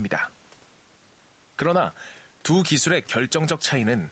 유사합니다. 그러나 두 기술의 결정적 차이는